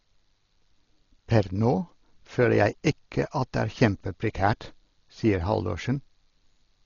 Per nå føler jeg ikke at det er kjempeprekært, sier Haldorsen.